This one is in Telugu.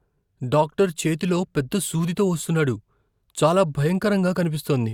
డాక్టర్ చేతిలో పెద్ద సూదితో వస్తున్నాడు. చాలా భయంకరంగా కనిపిస్తోంది.